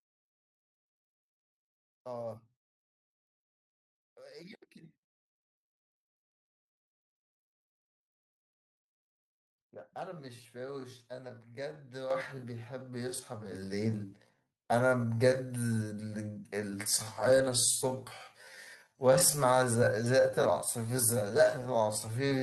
اه يمكن لا انا مش فاوش انا بجد واحد بيحب يصحى بالليل انا بجد ال- الصحيان الصبح واسمع زقزقه العصافير زقزقه العصافير دي